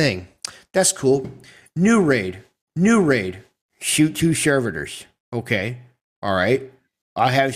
thing. That's cool. New raid, shoot two servitors. Okay, all right. I have